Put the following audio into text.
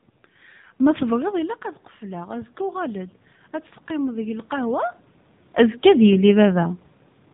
Ma tebɣiḍ ilaq ad qefleɣ! Azekka uɣal-d ad teqimeḍ deg lqahwa? Azekka ad yili baba!